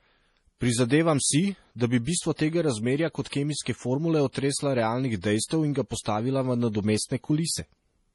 Prizadevam si, da bi bistvo tega razmerja kot kemijske formule otresla realnih dejstev in ga postavila v nadomestne kulise.